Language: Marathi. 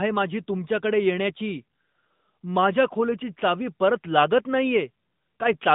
आहे माझी तुमच्याकडे येण्याची. माझ्या खोलीची चावी परत लागत नाहीये. काय